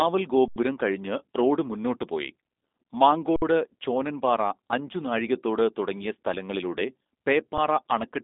കാവൽഗോപുരം കഴിഞ്ഞ് റോഡ് മുന്നോട്ടു പോയി മാങ്കോട് ചോനൻപാറ അഞ്ചുനാഴികത്തോട് തുടങ്ങിയ സ്ഥലങ്ങളിലൂടെ പേപ്പാറ